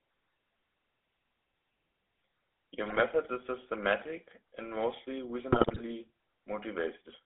Your method is systematic and mostly reasonably motivated.